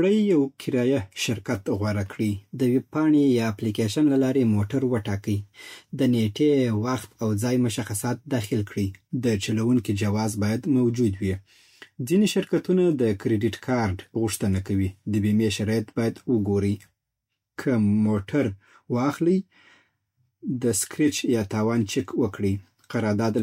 یو کرایه شرکت غوره کړئ. د ویب پاڼې یا اپلیکیشن له لارې موټر وټاکئ. د نیټې، وخت او ځای مشخصات داخل کړئ. د چلوونکي جواز باید موجود وي. ځینې شرکتونه د کریډیټ کارډ غوښتنه کوي. د بیمې شرایط باید وګورئ. که موټر واخلئ، د سکریچ یا تاوان چک وکړئ. قرارداد